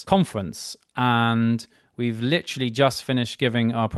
conference, and we've literally just finished giving our